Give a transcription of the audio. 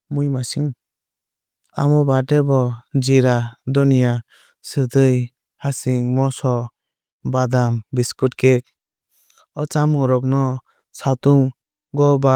muimasing. Amo bade bo jeera dhanya swtui haasing moso badam biscuit cakes. O chamung rok no satungo ba